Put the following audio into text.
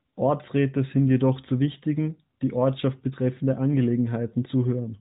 Ortsräte sind jedoch zu wichtigen, die Ortschaft betreffenden Angelegenheiten zu hören.